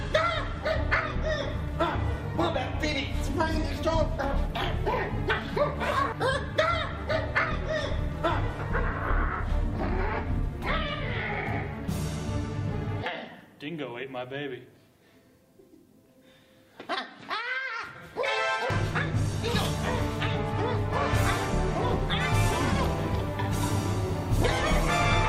Dingo ate my baby.